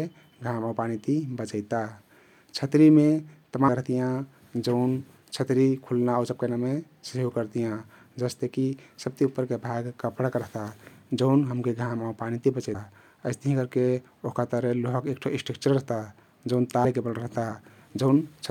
घाम आउ पानी ति बचैता । छतरीमे तमाम भाग रहतियाँ जउन छतरी खुल्ना आउ चपकैनामे सहियोग करतियाँ । जस्ते कि सबति उप्परके भाग कपडाक रहता जउन हमके घाम आउ पानी ति बचैता । अइस्तहिं करके ओहका तरे लोहक एक ठो स्ट्रेक्चर रहता जउन तार लैके बनल रहता जउन